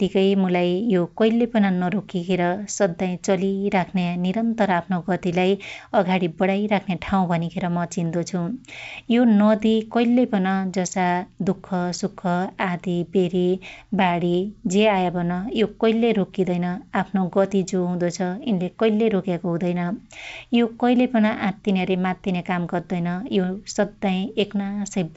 बित्तीकै मुलाई यो कइल्लै पन नरोक्कीखेर सद्दाई चलिराख्न्या निरन्तर आफ्नो गतिलाई अघाडी बणाइराख्न्या ठाँउ भनिखेर म चिन्दो छु । यो नदी कइल्लै पन जसा दुख, सुख आदी बेरी बाडी ज्या आयापन कइल्लै रोक्किदैन । आफ्नो गति जो हुदो छ इनले कइल्लै रोक्याको हुदैन । यो कइलेपन आत्तीने र मात्तीने काम गर्दैन यो सद्दाइ एकनासै